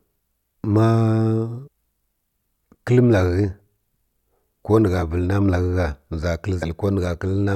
ma kel məlaghə ko bi gha vəl naməlaghə gha ni za kel zal ko nə gha vel